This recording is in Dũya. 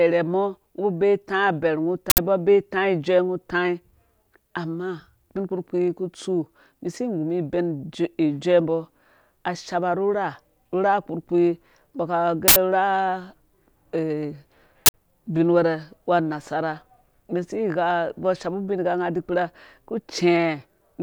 mɔ ungo ubee itai abɛrh ungo utai ama ubin kpurkpi kutsu umum si igumum ibɛn ijuɛmbɔ ashaba ru ura ura kpurkpi umbɔ kagɛ ura ubin wɛrɛ uwu anasara mi si igha uba shabu ubngh unga di kpura ku cɛɛ